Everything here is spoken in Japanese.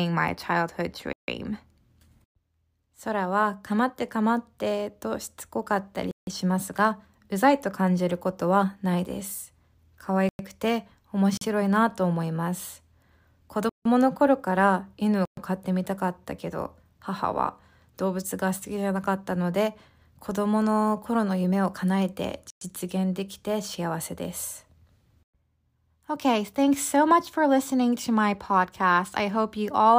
my childhood dream. 空はかまってかまってとしつこかったりしますが、うざいと感じることはないです。可愛くて面白いなと思います。子供の頃から犬を飼ってみたかったけど、母は動物が好きじゃなかったので、子供の頃の夢を叶えて実現できて幸せです。Okay, thanks so much for listening to my podcast. I hope you all